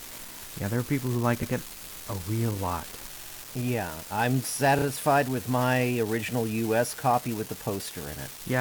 yeah, there are people who like it a real lot. Yeah, I'm satisfied with my original US copy with the poster in it. Yeah,